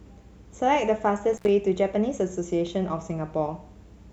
select the fastest way to Japanese Association of Singapore